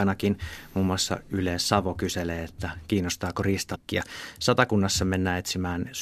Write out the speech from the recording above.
aikanakin. Muun muassa Yle Savo kyselee, että kiinnostaako riistaliha hankkia. Satakunnassa mennään etsimään